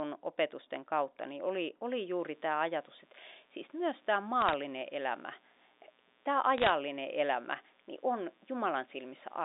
opetusten kautta, niin oli, oli juuri tämä ajatus, että siis myös tämä maallinen elämä – tämä ajallinen elämä niin on Jumalan silmissä